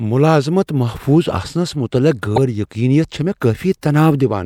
مٗلٲذِمت محفوُض آسنس مٗتعلق غیر یقینِیت چھِ مے٘ كٲفی تناو دِوان